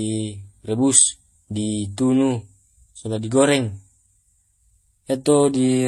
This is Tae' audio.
rebus di tunu soba di goreng, Iyamtu di